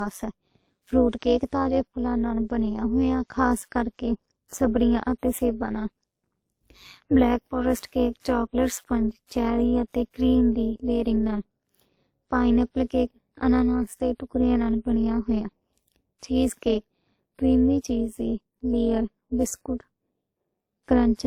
خاص ہے۔ Fruit cake تاں پھلاں نال بنایا ہویا، خاص کرکے آٹے نال بنایا۔ Black forest cake chocolate sponge اتے کریم دیاں لیئرنگ نال خاص ہے۔ پائن ایپل کیک انناس دے ٹکڑے نال بنایا ہویا۔ چیز کیک کریمی چیز لیئر بِسکِٹ کرنچ